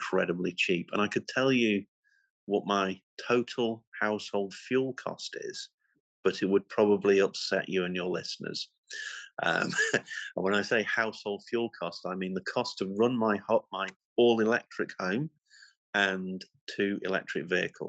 incredibly cheap. And I could tell you what my total household fuel cost is, but it would probably upset you and your listeners. Um, and when I say household fuel cost, I mean the cost to run my hot my all electric home and two electric vehicles.